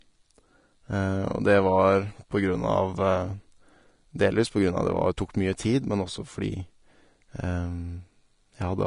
Og det var på grunn av delvis på grunn av det var tok mye tid, men også fordi jeg hadde